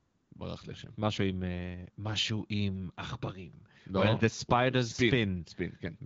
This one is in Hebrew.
ברח לי השם. משהו עם, אה, משהו עם עכברים. לא. Well, the spiders spin. spin. spin, כן.